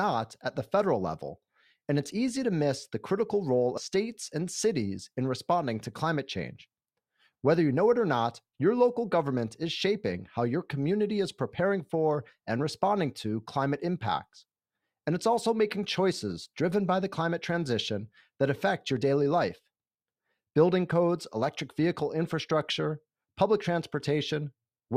not at the federal level, and it's easy to miss the critical role states and cities in responding to climate change. Whether you know it or not, your local government is shaping how your community is preparing for and responding to climate impacts. And it's also making choices driven by the climate transition that affect your daily life. Building codes, electric vehicle infrastructure, public transportation,